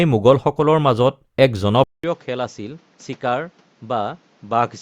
মোগলসকলৰ মাজত এক জনপ্ৰিয় খেল আছিল চিকাৰ বা